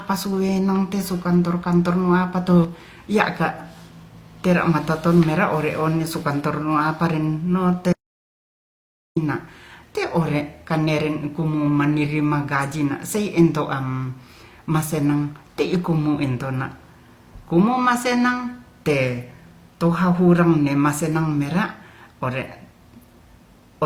suenang sukantor-kantor nu'apa tu ya'ka tera'mataton mera'ore one sukantor nu'apa ren note te'ore kaneren kumumanirima gaji na'sei'en to'am masenang teikumu ento'na kumu'masenang te tohahureng ne'masenang mera'ore